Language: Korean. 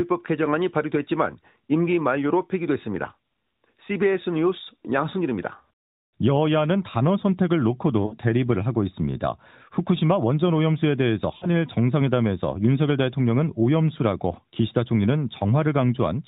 윤리법 개정안이 발의됐지만 임기 만료로 폐기됐습니다. CBS 뉴스 양승일입니다. 여야는 단어 선택을 놓고도 대립을 하고 있습니다. 후쿠시마 원전 오염수에 대해서 한일 정상회담에서 윤석열 대통령은 오염수라고 기시다 총리는 정화를 강조한